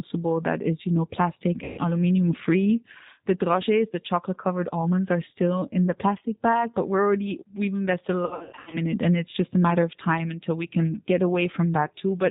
compostable, that is, you know, plastic aluminium free. The dragées, the chocolate covered almonds are still in the plastic bag, but we're already, we've invested a lot of time in it. And it's just a matter of time until we can get away from that too. But